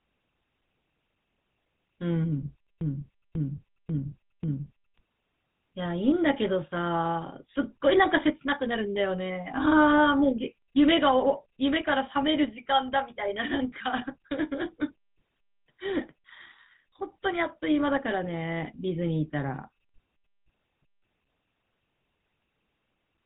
うん。いや、いいんだけどさ、すっごいなんか切なくなるんだよね。ああ、もうげ夢がお、夢から覚める時間だみたいな、なんか 本当にあっという間だからね、ディズニーいたら。